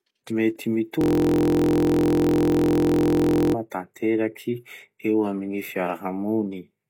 Mety mitomby tanteraky eo amy gny fiarahamony?